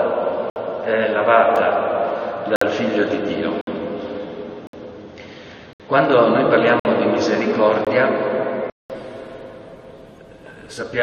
è lavata dal Figlio di Dio. Quando noi parliamo di misericordia, sappiamo